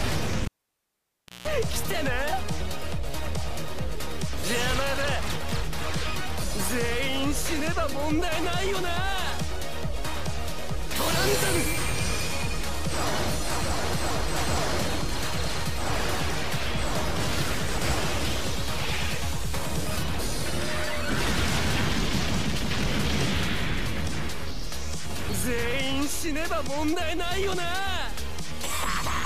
来たな邪魔だ全員死ねば問題ないよなトランザン全員死ねば問題ないよな